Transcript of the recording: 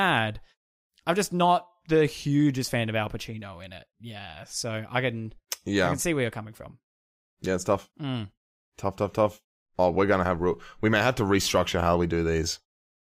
mad. I'm just not the hugest fan of Al Pacino in it. Yeah, so I can yeah I can see where you're coming from. Yeah, it's tough. Mm. Tough, tough, tough oh, we're going to have real, we may have to restructure how we do these